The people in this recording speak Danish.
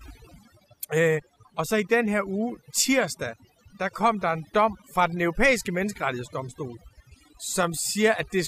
Øh, og så i den her uge, tirsdag, øh, der kom der en dom fra den europæiske menneskerettighedsdomstol, som siger, at det